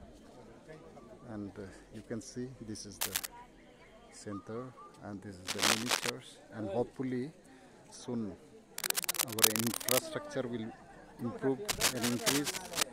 and uh, you can see this is the center and this is the mini church and hopefully soon our infrastructure will improve and increase